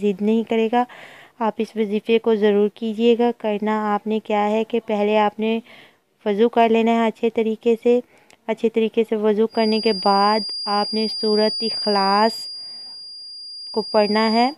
ضد نہیں کرے گا آپ اس وظیفے کو ضرور کیجیے گا کرنا آپ نے کیا ہے کہ پہلے آپ نے وضو کر لینا ہے اچھے طریقے سے اچھے طریقے سے وضو کرنے کے بعد آپ نے صورت اخلاص کو پڑھنا ہے